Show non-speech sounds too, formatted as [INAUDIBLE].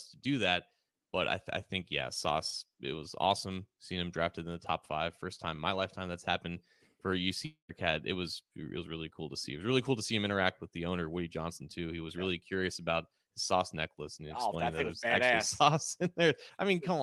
to do that. But I, th- I think, yeah, Sauce, it was awesome seeing him drafted in the top five. First time in my lifetime that's happened for UC Bearcat. It was it was really cool to see. It was really cool to see him interact with the owner Woody Johnson too. He was really yeah. curious about his sauce necklace and he oh, explained oh, that, that there's actually sauce in there. I mean, [LAUGHS] come